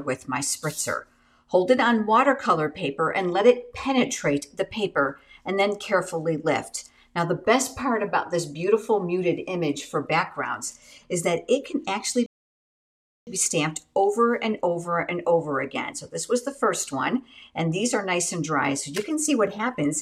with my spritzer. Hold it on watercolor paper and let it penetrate the paper and then carefully lift. Now, the best part about this beautiful muted image for backgrounds is that it can actually be stamped over and over and over again. So this was the first one, and these are nice and dry. So you can see what happens